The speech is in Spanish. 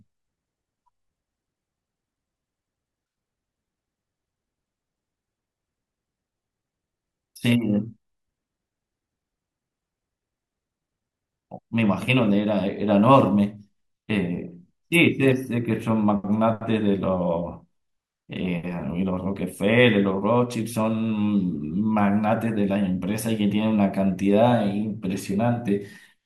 sí, me imagino que era, era enorme. Eh, sí, sé, sé que son magnates de los, eh, los Rockefeller, los Rothschild, son magnates de las empresas y que tienen una cantidad impresionante.